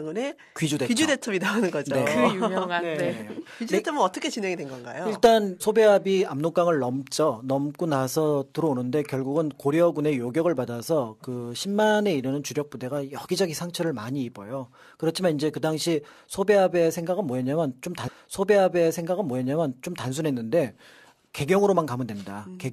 장군의 귀주대첩. 귀주대첩이 나오는 거죠. 네. 그 유명한. 네. 네. 귀주대첩은 네. 어떻게 진행이 된 건가요? 일단 소배합이 압록강을 넘죠. 넘고 나서 들어오는데 결국은 고려군의 요격을 받아서 그 10만에 이르는 주력 부대가 여기저기 상처를 많이 입어요. 그렇지만 이제 그 당시 소배합의 생각은 뭐였냐면 좀 단순했는데 개경으로만 가면 된다. 음.